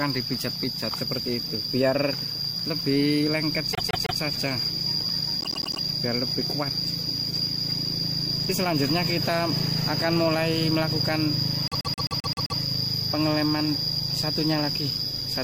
dipijat-pijat seperti itu biar lebih lengket saja biar lebih kuat jadi selanjutnya kita akan mulai melakukan pengeleman satunya lagi